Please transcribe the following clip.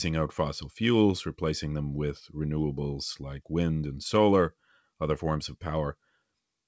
out fossil fuels, replacing them with renewables like wind and solar, other forms of power